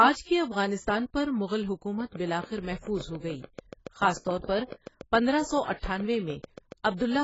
آج کے افغانستان پر مغل حکومت بالآخر محفوظ ہو گئی، خاص طور پر پندرہ سو اٹھانوے میں عبداللہ